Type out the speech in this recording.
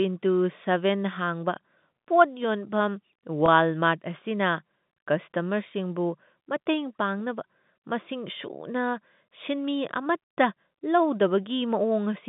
into seven ꯍꯥꯡꯕ ꯄꯣꯠ ꯌꯣꯟꯐꯝ ꯋꯥꯜꯃꯥꯔꯠ ꯑꯁꯤꯅ ꯀꯁꯇꯃꯔꯁꯤꯡꯕꯨ ꯃꯇꯦꯡ ꯄꯥꯡꯅꯕ ꯃꯁꯤꯡ ꯁꯨꯅ ꯁꯤꯟꯃꯤ ꯑꯃꯠꯇ ꯂꯧꯗꯕꯒꯤ ꯃꯑꯣꯡ